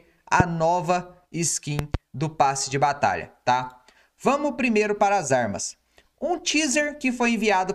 a nova skin do passe de batalha, tá? Vamos primeiro para as armas. Um teaser que foi enviado